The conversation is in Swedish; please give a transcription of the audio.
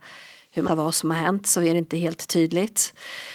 hur man vad som har hänt så är det inte helt tydligt.